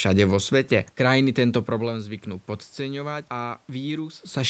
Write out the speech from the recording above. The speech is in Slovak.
všade vo svete. Krajiny tento problém zvyknú podceňovať a vírus sa